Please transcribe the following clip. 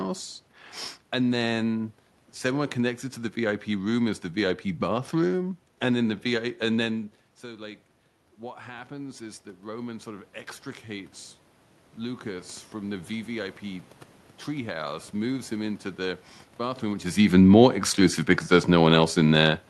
And then somewhere connected to the VIP room is the VIP bathroom. And then the VIP, and then so like what happens is that Roman sort of extricates Lukas from the VVIP treehouse, moves him into the bathroom, which is even more exclusive because there's no one else in there.